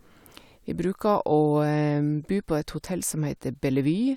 Vi bruker å bo på et hotell som heter BelleVue.